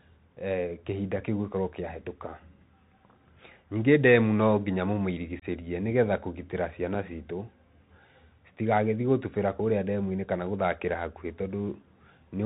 kĩhinda kĩu gĩkorwo kĩa hĩtũka. Ningĩ ndemu no nginya mũmĩirigicĩrie, nĩgetha kũgitĩra ciana citũ citigagĩthi gũtubĩra kũrĩa ndemu-inĩ kana gũthakĩra hakuhĩ tondũ nĩ